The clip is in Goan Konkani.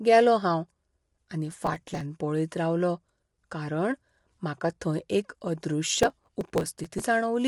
गेलों हांव, आनी फाटल्यान पळयत रावलो कारण म्हाका थंय एक अदृश्य उपस्थिती जाणवली.